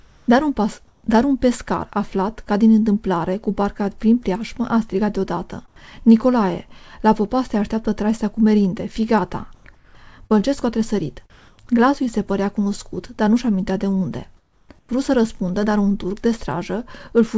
Dar un, pas, dar un pescar aflat, ca din întâmplare, cu barca prin preajmă, a strigat deodată. Nicolae, la popas te așteaptă traista cu merinde, fi gata! Bălcescu a tresărit. Glasul îi se părea cunoscut, dar nu-și amintea de unde. Vrut să răspundă, dar un turc de strajă îl